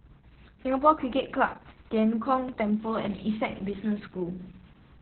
Singapore Cricket Club Tian Kong Temple and Essec Business School